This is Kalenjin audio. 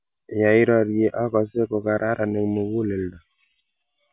ya I rarie akase ko kararan eng muguleldo